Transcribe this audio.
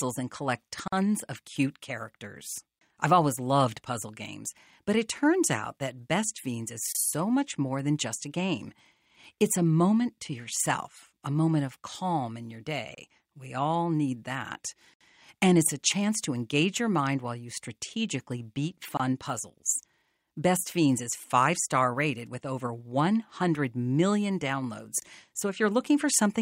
and collect tons of cute characters. I've always loved puzzle games, but it turns out that Best Fiends is so much more than just a game. It's a moment to yourself, a moment of calm in your day. We all need that. And it's a chance to engage your mind while you strategically beat fun puzzles. Best Fiends is five star rated with over 100 million downloads. So if you're looking for something